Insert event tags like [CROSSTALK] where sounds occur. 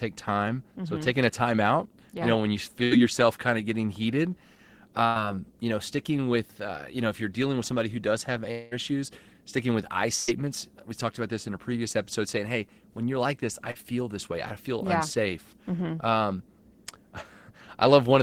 take time. Mm-hmm. So taking a time out, yeah. you know, when you feel yourself kind of getting heated, um, you know, sticking with, uh, you know, if you're dealing with somebody who does have anger issues, sticking with I statements. We talked about this in a previous episode, saying, "Hey, when you're like this, I feel this way. I feel yeah. unsafe." Mm-hmm. Um, [LAUGHS] I love one of